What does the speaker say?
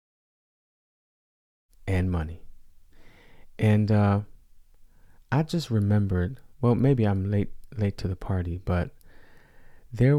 about character and money. And uh, I just remembered, well, maybe I'm late late to the party, but there